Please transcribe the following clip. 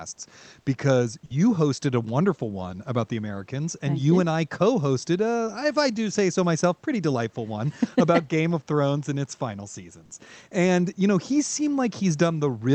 because you hosted a wonderful one about the Americans, and you and I co-hosted a, if I do say so myself, pretty delightful one about Game of Thrones and its final seasons. And you know, he seemed like he's done the really